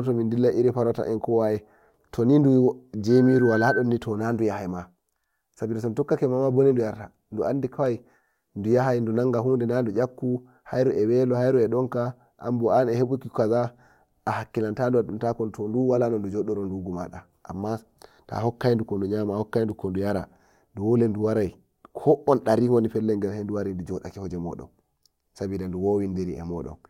gari wurtaki ko farauta dun dungita toni jomiru waladon nima nani du yahai gan sabida to du tokkakemama du andu bone duyarta kawai du yahai du nanga hude nadu yakku hairu e welo eh donka anbo anhebuki kaza a hakkilantadu to wanonu jodoro dugyma amma ta hokkaidu ko du nyama a hokkaidu yara dole du warai ko ondari woni pellel gen saidu ari du jodake hoje modon sabida ɗu wowiri e moɗon.